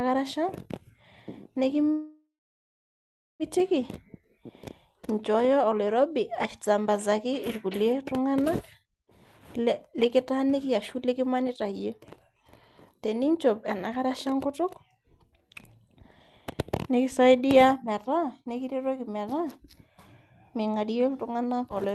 karasha nekimitiki inchooyo oloirobi aesambazaki irkulie iltung'anak le lekitaaniki ashu likimanita iyie teninchop ena karasha enkutuk nikisaidia metaa nekiretoki metaa ming'arie iltung'anak